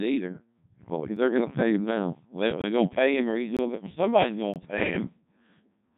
either. Oh, they're going to pay him now. Well, they're going to pay him, or he's going to get. somebody's going to pay, pay him. him.